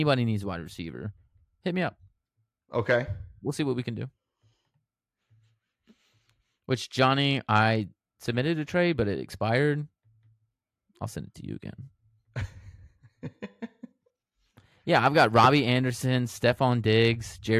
anybody needs a wide receiver, hit me up. Okay. We'll see what we can do. Which Johnny, I submitted a trade, but it expired. I'll send it to you again. Yeah, I've got Robbie Anderson, Stefon Diggs, Jerry